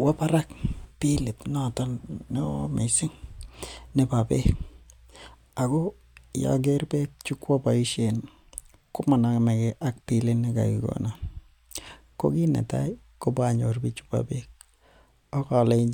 parak bilit noton neo missing nebo beek ako yoker beek chekwoboisien komonomeke ak bilit nekokikonon ko kit netai ko ibonyor bichu bo beek akibolenji